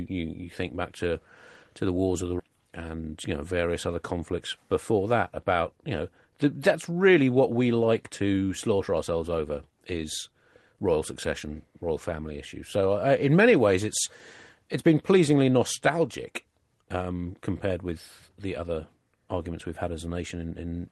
you, you think back to, to the Wars of the and you know various other conflicts before that, about you know that's really what we like to slaughter ourselves over is royal succession, royal family issues. So uh, in many ways, it's it's been pleasingly nostalgic um, compared with the other arguments we've had as a nation in, in,